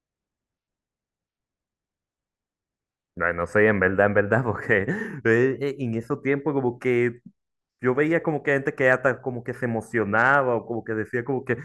Bueno, no sé, en verdad, en verdad, porque eh, eh, en esos tiempos como que yo veía como que gente que hasta como que se emocionaba o como que decía como que,